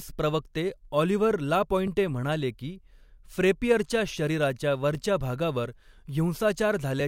प्रवक्ते Oliver Lapointe म्हणाले की, फ्रेपियरच्या शरीराच्या वरच्या भागावर हिंसाचार झाल्याची